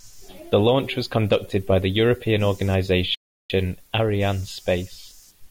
The launch was conducted by the European organisation Arianespace.